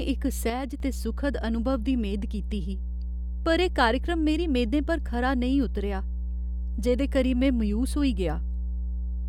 इक सैह्ज ते सुखद अनुभव दी मेद कीती ही, पर एह् कार्यक्रम मेरी मेदें पर खरा नेईं उतरेआ, जेह्दे करी में मायूस होई गेआ।